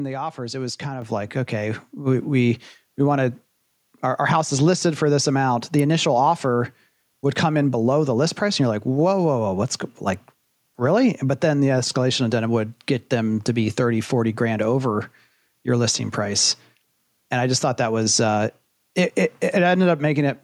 the offers, it was kind of like, "Okay, we we, we want to." Our, our house is listed for this amount. The initial offer would come in below the list price and you're like whoa whoa whoa what's like really? But then the escalation addendum would get them to be 30, 40 grand over your listing price. And I just thought that was, uh, it, it, it, ended up making it